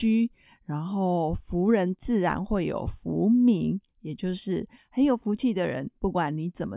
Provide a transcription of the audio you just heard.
居，然后福人自然会有福名，也就是很有福气的人。不管你怎么